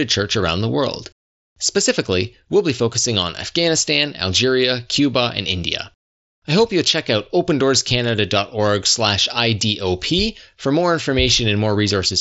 church around the world. Specifically, we'll be focusing on Afghanistan, Algeria, Cuba, and India. I hope you'll check out opendoorscanada.org slash IDOP for more information and more resources